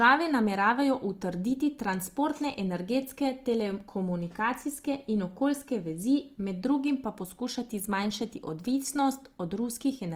Države nameravajo utrditi transportne, energetske, telekomunikacijske in okoljske vezi, med drugim pa poskušati zmanjšati odvisnost od ruskih